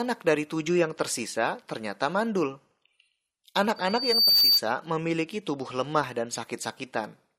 anak dari tujuh yang tersisa ternyata mandul. Anak-anak yang tersisa memiliki tubuh lemah dan sakit-sakitan.